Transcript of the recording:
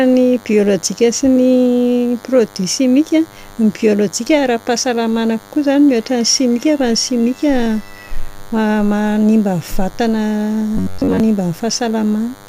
ny biôlôjika sy ny produit simika, ny biôlôjika ara-pahasalamana kokoa izany mihoatra ny simika fa ny simika manimba ny vatana sy manimba ny fahasalamana